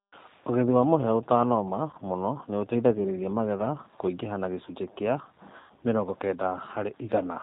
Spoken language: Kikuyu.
ũgethĩ wa mũhĩa ũtanooma mũno nĩ ũteĩthagĩrĩrĩa magetha kũĩngĩha na gĩcũnjĩ kĩa mĩrongo kenda harĩ ĩgana